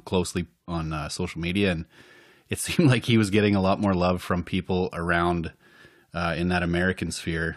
closely on uh, social media, and it seemed like he was getting a lot more love from people around uh, in that American sphere